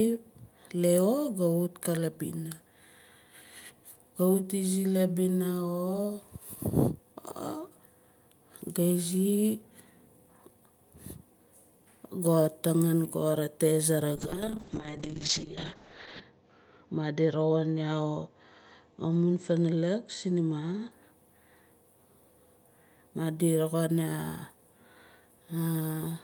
lae xo ga wut ko laina ga wut labina xo ga izi ga tangin ko arete saraga madi izi ya madi roxin ya xo amun funalak sinima madir roxin ya